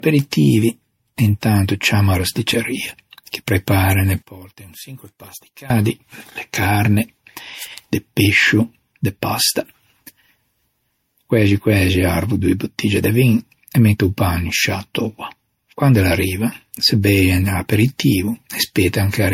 aperitivi intanto ciammo a rosticceria che preparen e pòrten çinque pasti cadi de carne, de pescio, de pasta. Quæxi quæxi arvo doe bottigge de vin e metto o pan in sciâ töa. Quande l'arrivan se beian un aperitivo e spetan che